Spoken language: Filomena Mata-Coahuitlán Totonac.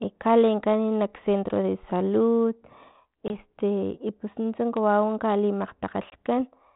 i kalenkan nak centro de salud, ipus nuntsa kawau kali makgtakgalhkan